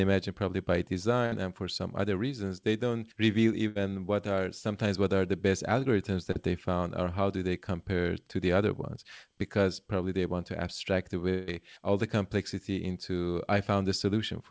imagine probably by design and for some other reasons, they don't reveal even what are sometimes what are the best algorithms that they found or how do they compare to the other other ones because probably they want to abstract away all the complexity into I found a solution